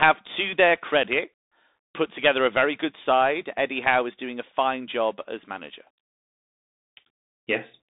have, to their credit, put together a very good side. Eddie Howe is doing a fine job as manager. Yes.